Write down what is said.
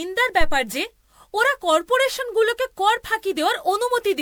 নিন্দার ব্যাপার যে ওরা কর্পোরেশনগুলোকে কর ফাঁকি দেওয়ার অনুমতি